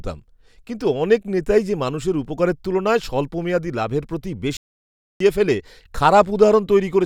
হতাম, কিন্ত অনেক নেতাই যে মানুষের উপকারের তুলনায় স্বল্পমেয়াদী লাভের প্রতি বেশি দিয়ে ফেলে খারাপ উদাহরণ তৈরী করে